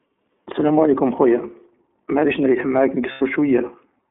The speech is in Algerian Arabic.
سلام عليكم خويا، معليش نريح معاك نقصرو شويا.